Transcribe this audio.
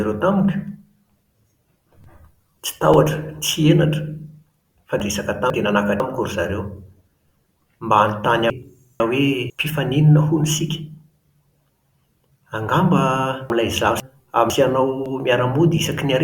ireo tamiko? Tsy tahotra, tsy henatra, fa dia nanaka-dresaka tamiko ry zareo mba hanontany ahy hoe mpifaninona, hono, isika? Angamba amin'ilay izaho sy ianao miara-mody isaky ny